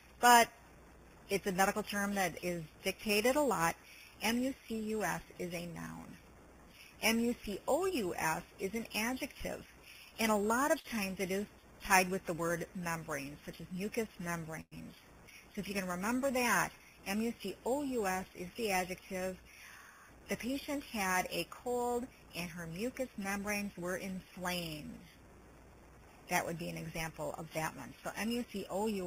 but it's a medical term that is dictated a lot. M-U-C-U-S is a noun. M-U-C-O-U-S is an adjective. And a lot of times it is tied with the word membranes, such as mucous membranes. So if you can remember that, M-U-C-O-U-S is the adjective. The patient had a cold and her mucous membranes were inflamed. That would be an example of that one. So M-U-C-O-U-S